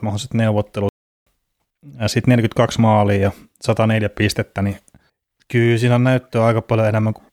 mahdolliset neuvottelut ja sitten 42 maalia ja 104 pistettä, niin kyllä siinä näyttöä aika paljon enemmän kuin